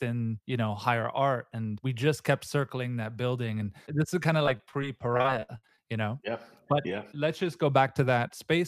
in, you know, higher art. And we just kept circling that building. And this is kind of like pre pariah, you know? Yep. But yeah. let's just go back to that space